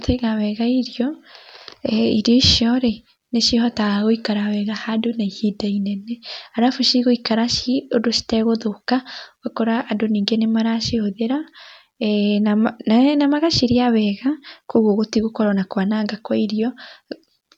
twaiga wega irio, irio icio-rĩ nĩcihotaga gũikara wega handũ na ihinda inene, alafu cigũikara ũndũ citegũthũka, ũgakora andũ nĩmaracihũthira nĩ magacirĩa wega, koguo gũtigũkorwo na kwanangwo kwa irio